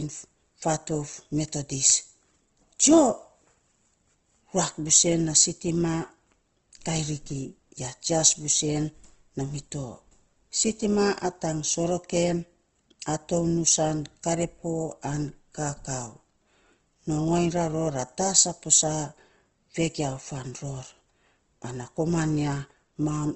fatouf methodis, jio, ruak busen na stitima kariki, ya jias busen, naa mito. Sitima atang soroken a tou nusasng karepo, ana kakaa, nongoiny raro a taa saposa, vegiau fan ror, ana koman ya mau